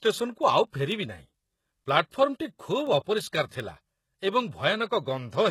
ଷ୍ଟେସନକୁ ଆଉ ଫେରିବି ନାହିଁ। ପ୍ଲାଟଫର୍ମଟି ଖୁବ୍ ଅପରିଷ୍କାର ଥିଲା ଏବଂ ଭୟାନକ ଗନ୍ଧ